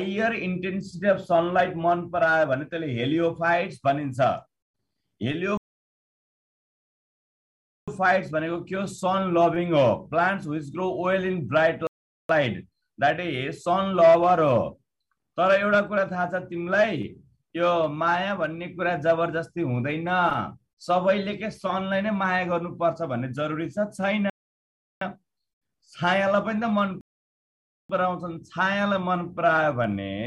higher intensity of sunlight मन परायो भने त्यसले हेलियोफाइट्स भनिन्छ हेलियोफाइट्स भनेको के हो सन लभिङ हो plants which grow well in bright light that is sun lover हो तर एउटा कुरा थाहा छ तिमीलाई यो माया भन्ने कुरा जबरजस्ती हुँदैन सबैले के सनलाई नै माया गर्नुपर्छ भन्ने जरुरी छ छैन छायालाई पनि त मन पराउँछन् छायालाई मन परायो भने